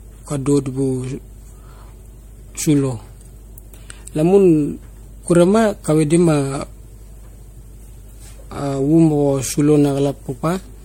kadod vo sulo lamun kure ma kavadi ma a vun mo sulo laxalap opa